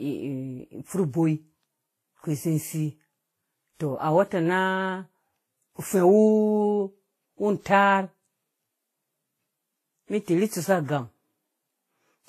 furh boi ku zĩ sisi to awatana fɛ̃wu utaar mɛn tirhi tsɛsa agam